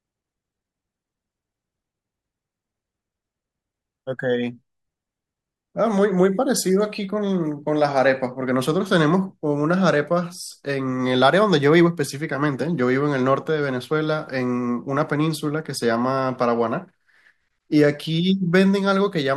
ok. Ah, muy, muy parecido aquí con, con las arepas, porque nosotros tenemos como unas arepas en el área donde yo vivo específicamente. Yo vivo en el norte de Venezuela, en una península que se llama Paraguaná, y aquí venden algo que llaman